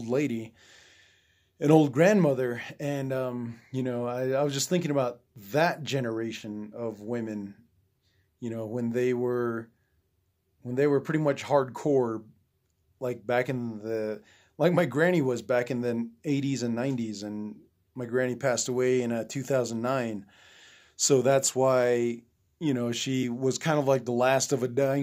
lady, an old grandmother. And, um, you know, I, I was just thinking about that generation of women, you know, when they were, when they were pretty much hardcore, like back in the, like my granny was back in the 80s and 90s. And my granny passed away in uh, 2009. So that's why you know, she was kind of like the last of a dying